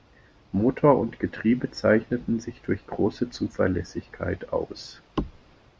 Motor und Getriebe zeichneten sich durch große Zuverlässigkeit aus.